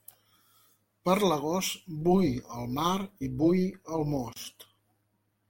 Per l'agost, bull el mar i bull el most.